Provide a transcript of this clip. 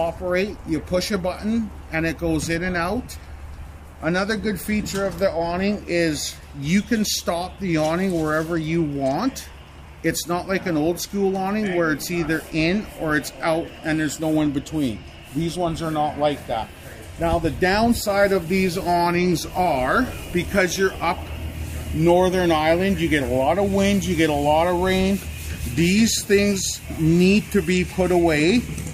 operate. You push a button and it goes in and out. Another good feature of the awning is you can stop the awning wherever you want. It's not like an old school awning where it's either in or it's out and there's no in between. These ones are not like that. Now the downside of these awnings are, because you're up Northern Ireland, you get a lot of wind, you get a lot of rain. These things need to be put away